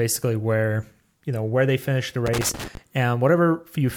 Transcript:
basically where you know where they finish the race, and whatever you